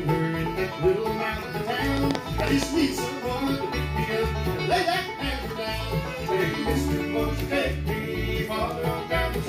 her in that little mountain town. I just need someone to pick me up and lay that hammer down. Hey, Mr. Won't you take me farther on down the